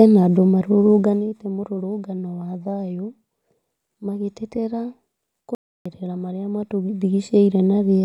Hena andũ marũrũnganĩte mũrũrũngano wa thayũ magĩtetera kũmenyerera marĩa matũrigicĩirie na rĩera.